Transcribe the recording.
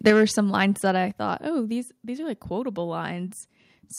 there were some lines that I thought, oh, these, these are like quotable lines.